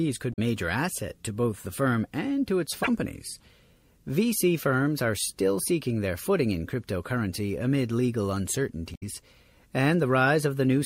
could major asset to both the firm and to its companies. VC firms are still seeking their footing in cryptocurrency amid legal uncertainties and the rise of the new